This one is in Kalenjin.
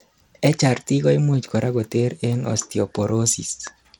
HRT koimuch korak koter en osteoporosis